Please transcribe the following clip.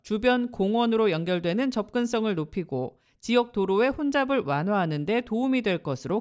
주변 공원으로 연결되는 접근성을 높이고 지역 도로의 혼잡을 완화하는 데 도움이 될 것으로